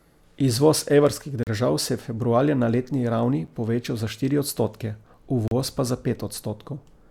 Izvoz evrskih držav se je februarja na letni ravni povečal za štiri odstotke, uvoz pa za pet odstotkov.